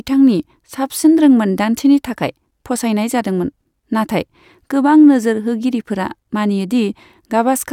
बिथांनि साबसिन रोंमोन्दांथिनि थाखाय फसायनाय जादोंमोन, नाथाय गोबां नोजोर होगिरिफोरा मानियो दि गाभास्कारखौ